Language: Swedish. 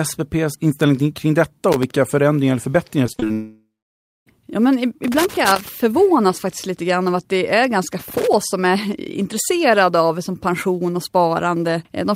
SPPs inställning kring detta och vilka förändringar eller förbättringar skulle Ja, men ibland kan jag förvånas faktiskt lite grann av att det är ganska få som är intresserade av som pension och sparande. Eh, de